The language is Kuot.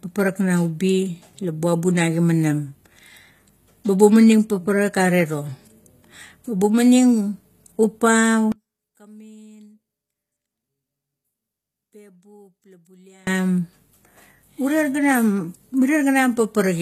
parakmeng ubi la maiabu na gimanam. Ba umaning parak gare ro, ba bumaning upau, kamin, pepup la buliam. Mirie ganam, mirie ganam paparakgip